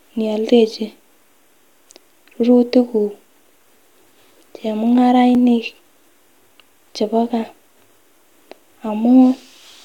niyaldechi rururtik guk chemungarainik chebo gaa amun